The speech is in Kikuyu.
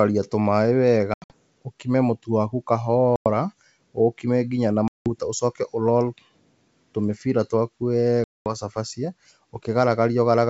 kũraria tũmaĩ wega, ũkime mũtu waku kahora, ũũkime nginya na maguta, ũcoke ũ roll tũmĩbira twaku wega cabaci, ũkĩgaragaria ũgaragarie